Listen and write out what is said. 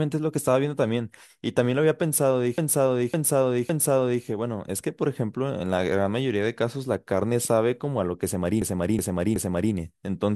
es lo que estaba viendo también. Y también lo había pensado, dije, bueno, es que por ejemplo, en la gran mayoría de casos la carne sabe como a lo que se marine.